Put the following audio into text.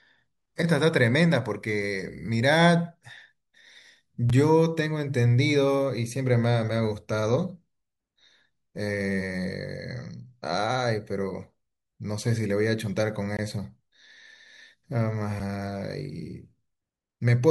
Esta está tremenda porque, mirad, yo tengo entendido y siempre me ha, me ha gustado. eh, ay, pero no sé si le voy a chontar con eso. ay, me puedo